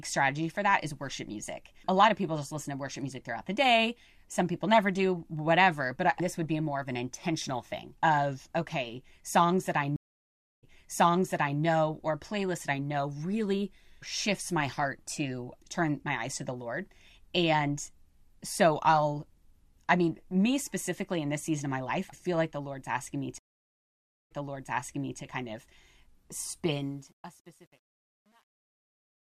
strategy for that is worship music. A lot of people just listen to worship music throughout the day. Some people never do, whatever. But this would be more of an intentional thing of, okay, songs that I know or playlists that I know really shifts my heart to turn my eyes to the Lord. And so I'll, I mean, me specifically in this season of my life, I feel like the Lord's asking me to kind of spend a specific not so much a specific amount